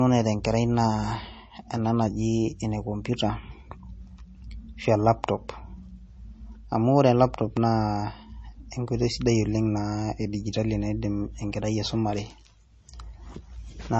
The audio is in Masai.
neeta enkerai naa ena naji ene computer ashua elaptop amu ore elaptop naa enkoitoi sidai oleng naa edigitali naa indiim enkerai aisumare